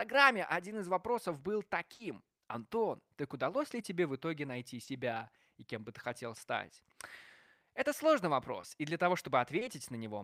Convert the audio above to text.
Инстаграме один из вопросов был таким. Антон, так удалось ли тебе в итоге найти себя? и кем бы ты хотел стать? Это сложный вопрос, и для того, чтобы ответить на него,